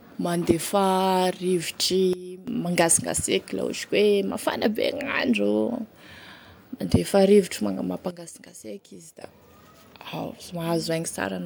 mandefa rivotry mangasiganseky, la ohatry ka hoe mafana bé gn'andro, mandefa rivotry manga- mampangasingaseky izy da ao mahazo aigny sara